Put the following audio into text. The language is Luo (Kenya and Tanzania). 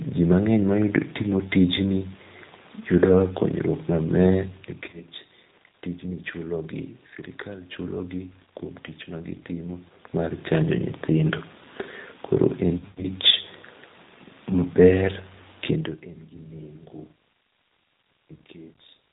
ji mang'eny matimo tijni yudoga konyruok maber nikech tijni chulogi. Sirkal chulogi kuom tich magitimo mar chanjo nyithindo. Koro gin tich maber kendo nigi nengo. Nikech